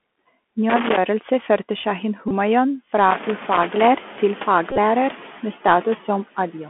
Ny avgjørelse førte Shahin Homayoun fra ufaglært til faglærer med status som